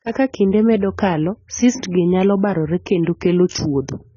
Kaka kinde medo kalo, cystsgi nyalo barore kendo kelo chwodho.